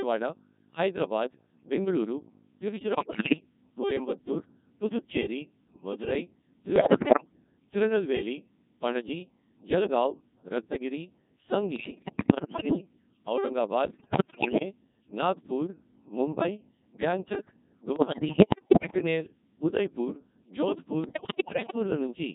విజయవాడ, హైదరాబాద్, బెంగళూరు, తిరుచిరాపల్లి, కోయంబత్తూర్, పుదుచ్చేరి, మదురై, త్రివేండ్రం, తిరునల్వేలి, పణజి, జల్గావ్, రత్నగిరి, సంగ్లీ, పర్భణి, ఔరంగాబాద్, పుణె, నాగ్పూర్, ముంబై, గ్యాంగ్టక్, గువహటి, బికనేర్, ఉదయ్పూర్, జోధ్పూర్, జైపూర్ల నుంచి